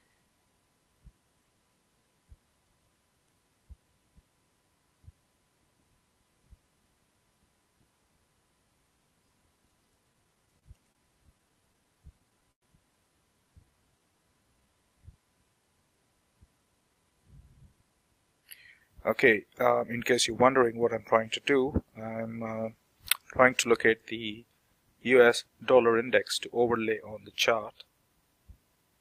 Okay, um, in case you're wondering what I'm trying to do, I'm uh, trying to locate the US dollar index to overlay on the chart